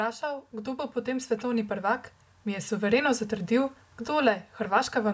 vprašal, kdo bo potem svetovni prvak, mi je suvereno zatrdil, kdo le, Hrvaška